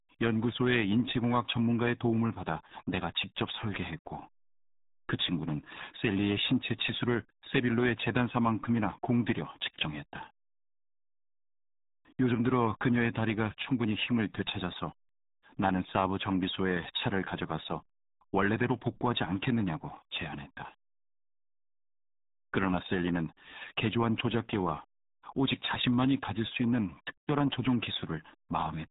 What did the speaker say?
연구소의 인체공학 전문가의 도움을 받아 내가 직접 설계했고 그 친구는 셀리의 신체 치수를 세빌로의 재단사만큼이나 공들여 측정했다. 요즘 들어 그녀의 다리가 충분히 힘을 되찾아서 나는 사부 정비소에 차를 가져가서 원래대로 복구하지 않겠느냐고 제안했다. 그러나 셀리는 개조한 조작기와 오직 자신만이 가질 수 있는 특별한 조종 기술을 마음에